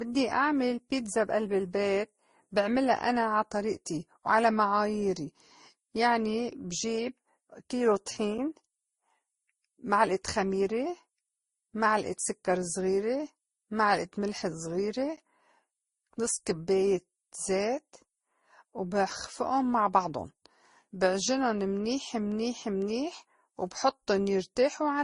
بدّي أعمل بيتزا بألب البيت بعمِلا أنا عا طريئتي وعلى معايري يعني بجيب كيلو طحين، معلئة خميرة، معلئة سكّر زغيرة، معلئة مِلْح زغيرة، نص كبّاية زيت وبخْفِئُن مع بَعْضُن بِعجِنُن منيح منيح منيح وبحطُّن يرتاحوا على